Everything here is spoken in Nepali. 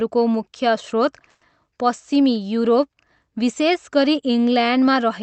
मुख्य स्रोत पश्चिमी युरोप, विशेष गरी इङ्ल्यान्डमा